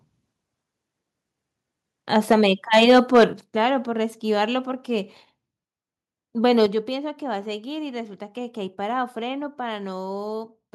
hasta me he caído por, claro, por esquivarlo, porque Bueno, yo pienso que va a seguir y resulta que, que hay parado freno para no